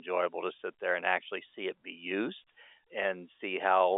enjoyable to sit there and actually see it be used and see how